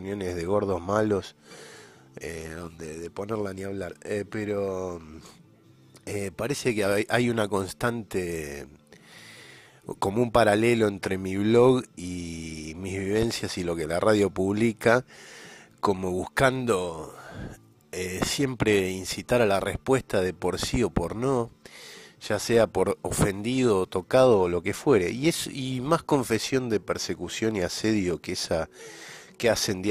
reuniones de gordos malos, eh, de, ponerla ni hablar, eh, pero eh, parece que hay, hay una constante, como un paralelo entre mi blog y mis vivencias y lo que la radio publica, como buscando siempre incitar a la respuesta de por sí o por no ya sea por ofendido, tocado o lo que fuere. Y, es, y más confesión de persecución y asedio que esa que hacen